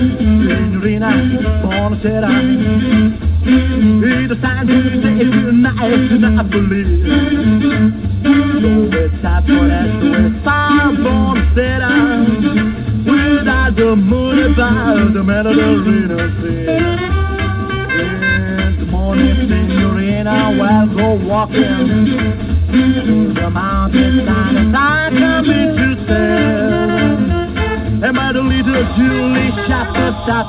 signorina, buonasera. It is time to stay tonight, tonight, I believe. Though it's time for us to waste time, buonasera. Without the moon above, the Mediterranean Sea. In the morning, signorina, we'll go walking the mountainside and I come to sand. And by the little jewelry shop to stop